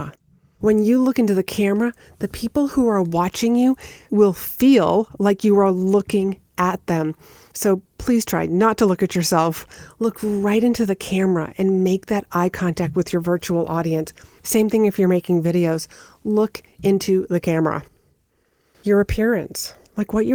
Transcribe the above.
When you look into the camera, the people who are watching you will feel like you are looking at them. So please try not to look at yourself. Look right into the camera and make that eye contact with your virtual audience. Same thing if you're making videos, look into the camera. Your appearance, like what you're